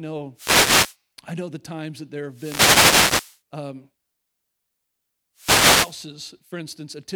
know I know the times that there have been um, spouses, for instance,